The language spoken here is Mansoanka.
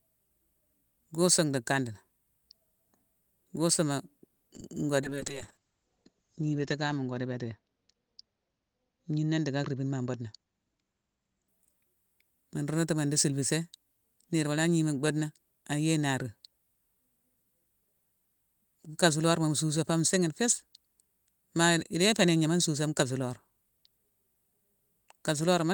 guusu ndhi kandi. Guusu ngo di bétéya, gnii bitikan ngo di bétéya. Ngnina ndhicka ribine an budena. Mu nrundutuma ndhi silvisé. Niirma la gni mu buudena, ayéye narima. Kasulorma mu suusé fo nsighine fis. Maa ndé ifénan ignama nsusé nkasulorma. Nkasulorma mu